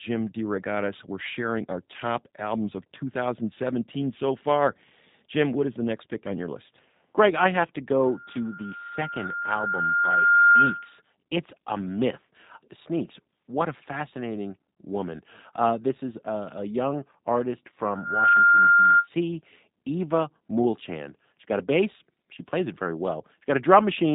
Jim DeRogatis. We're sharing our top albums of 2017 so far. Jim, what is the next pick on your list? Greg, I have to go to the second album by Sneaks. It's a myth. Sneaks, what a fascinating woman. Uh, this is a, a young artist from Washington, D.C., Eva Moolchan. She's got a bass, she plays it very well. She's got a drum machine